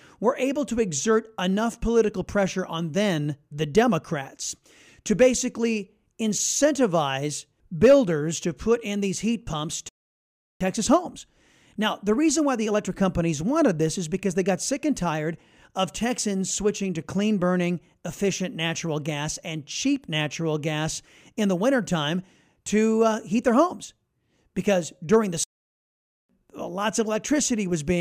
were able to exert enough political pressure on then the Democrats to basically incentivize builders to put in these heat pumps Texas homes. Now, the reason why the electric companies wanted this is because they got sick and tired of Texans switching to clean burning, efficient natural gas and cheap natural gas in the wintertime to uh, heat their homes. Because during the uh, lots of electricity was